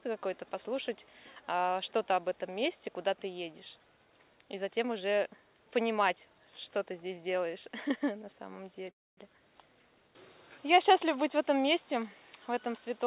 какой-то послушать что-то об этом месте, куда ты едешь. И затем уже понимать, что ты здесь делаешь на самом деле. Я счастлива быть в этом месте, в этом святом